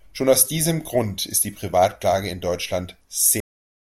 Schon aus diesem Grund ist die Privatklage in Deutschland sehr